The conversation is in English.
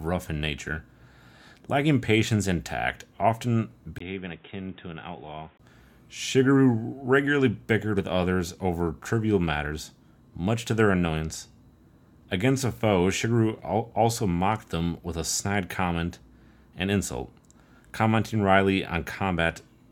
rough in nature. Lacking patience and tact, often behaving akin to an outlaw, Shigeru regularly bickered with others over trivial matters, much to their annoyance. Against a foe, Shigeru also mocked them with a snide comment and insult, commenting wryly on combat